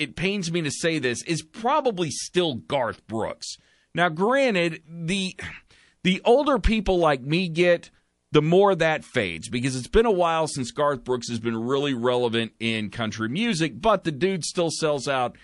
it pains me to say this, is probably still Garth Brooks. Now, granted, the the older people like me get, the more that fades because it's been a while since Garth Brooks has been really relevant in country music, but the dude still sells out.